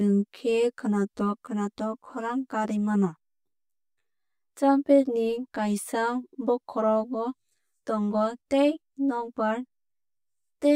khe khwnatok khwnatok khorang kariui mano. Trumpet ni kaisa bokhorok bo tongo tei nokbar tei